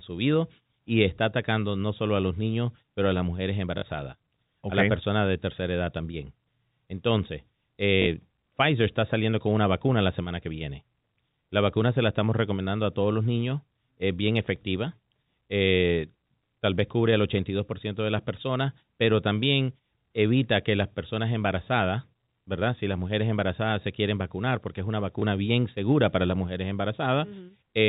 subido y está atacando no solo a los niños, pero a las mujeres embarazadas, a las personas de tercera edad también. Entonces, eh, Pfizer está saliendo con una vacuna la semana que viene. La vacuna se la estamos recomendando a todos los niños, es bien efectiva, eh, tal vez cubre al 82% de las personas, pero también evita que las personas embarazadas, ¿verdad? Si las mujeres embarazadas se quieren vacunar, porque es una vacuna bien segura para las mujeres embarazadas,